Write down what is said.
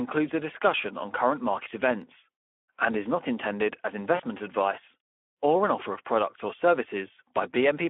includes a discussion on current market events and is not intended as investment advice or an offer of products or services by BNP